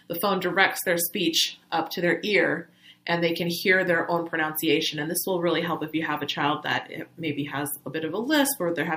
The phone directs their speech up to their ear and they can hear their own pronunciation. And this will really help if you have a child that eh, maybe has a bit of a lisp or they're